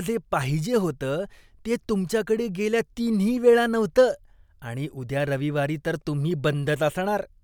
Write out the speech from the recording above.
जे पाहिजे होतं ते तुमच्याकडे गेल्या तिन्हीवेळा नव्हतं आणि उद्या रविवारी तर तुम्ही बंदच असणार.